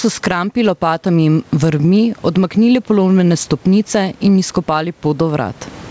so s krampi, lopatami in vrvmi odmaknili polomljene stopnice in izkopali pot do vrat.